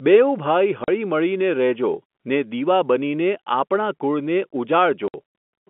બેઉ ભાઈ હળીમળીને રહેજો, ને દીવા બનીને આપણા કુળને ઉજાળજો.